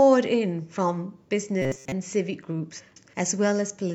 poured in from business and civic groups as well as